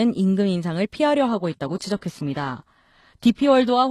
임금 인상을 피하려 하고 있다고 지적했습니다. DP월드와 호주